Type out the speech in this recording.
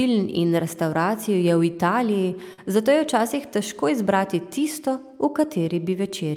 in restavracij je v Italiji, zato je včasih težko izbrati tisto, v kateri bi